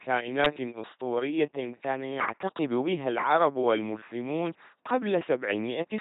كائنات أسطورية كان يعتقد بها العرب والمسلمون قبل سبعمائة